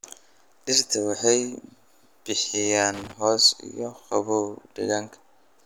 Dhirta waxay bixiyaan hoos iyo qabow deegaanka.